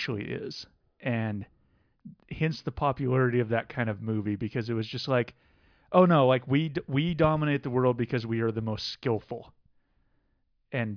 actually is and hence the popularity of that kind of movie because it was just like oh no like we we dominate the world because we are the most skillful and